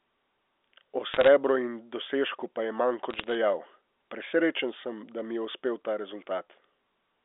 O srebru in dosežku pa je Mankoč dejal: 'Presrečen sem, da mi je uspel ta rezultat.